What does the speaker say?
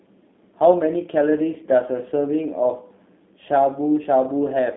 how many calories does a serving of Shabu Shabu have